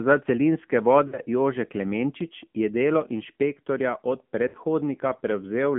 za celinske vode Jože Klemenčič je delo inšpektorja od predhodnika prevzel